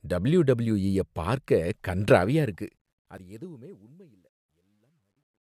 WWE ய பார்க்க கண்றாவியா இருக்கு, அது எதுவுமே உண்மையில்ல, எல்லாம் நடிப்பு.